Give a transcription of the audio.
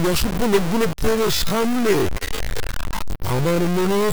অসভ্য লোকগুলোর থেকে সামলে! আমার মনে